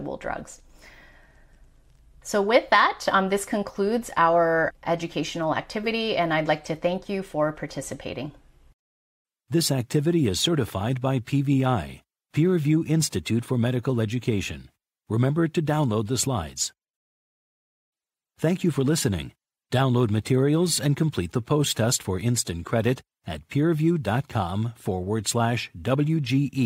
drugs. So, with that, um, this concludes our educational activity, and I'd like to thank you for participating. This activity is certified by PVI, PeerView Institute for Medical Education. Remember to download the slides. Thank you for listening. Download materials and complete the post test for instant credit at peerview.com forward slash WGE